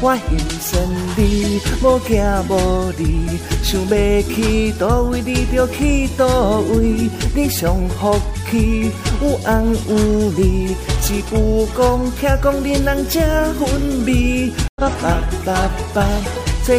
我欣赏你，无惊无离，想要去哪位你就去哪位。你上福气，有翁有你，是富公听讲恁人吃粪味。爸爸爸爸，最